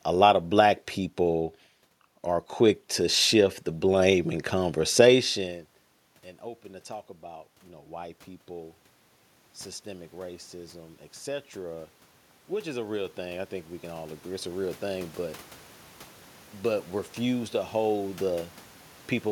a lot of black people are quick to shift the blame in conversation and open to talk about you know white people, systemic racism, etc., which is a real thing. I think we can all agree it's a real thing, but but refuse to hold the people